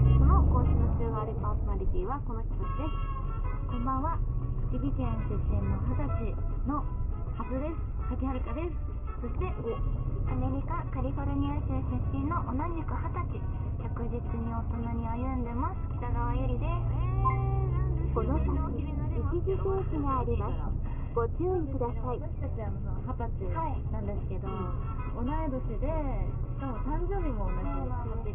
の講師の週替わりパーソナリティはこの人たちですこんばんは栃木県出身の二十歳のはずです柿遥ですそしてアメリカカリフォルニア州出身の同じく二十歳着実に大人に歩んでます北川ゆりです、えー、この先一時停止がありますご注意ください。私たちは二十歳なんですけど、はい、同い年で誕生日も同じ